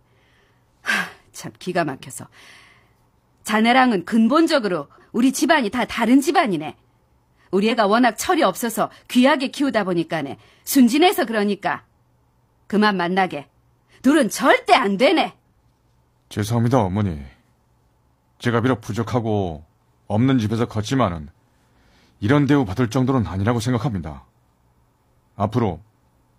하, 참 기가 막혀서 자네랑은 근본적으로 우리 집안이 다 다른 집안이네. 우리 애가 워낙 철이 없어서 귀하게 키우다 보니까네. 순진해서 그러니까. 그만 만나게. 둘은 절대 안 되네. 죄송합니다, 어머니. 제가 비록 부족하고 없는 집에서 컸지만은 이런 대우 받을 정도는 아니라고 생각합니다. 앞으로